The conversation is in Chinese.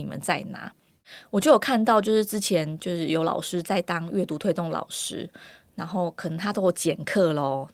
们在拿。我就有看到，就是之前就是有老师在当阅读推动老师，然后可能他都有减课喽，